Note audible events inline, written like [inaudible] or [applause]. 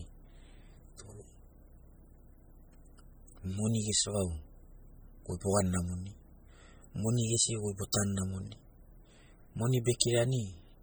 [hesitation] moni. gesi vau goi bogani namoni moni gesi vau goi botanu namoni moni bekirani